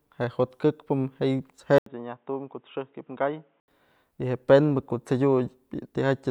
je'e jotkëkpë jech je'e nyaj tum koch xëjk ji'ib ka'ay y je'e penbë ko'o t'sedyut bi'i tijatyë